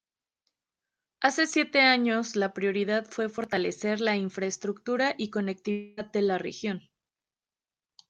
Hace siete años la prioridad fue fortalecer la infraestructura y conectividad de la región.